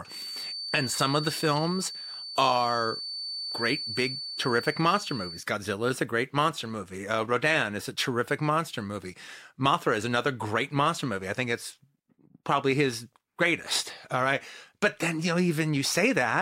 And some of the films are great, big, terrific monster movies. Godzilla is a great monster movie. Uh, Rodan is a terrific monster movie. Mothra is another great monster movie. I think it's probably his greatest. All right. But then, you know, even you say that,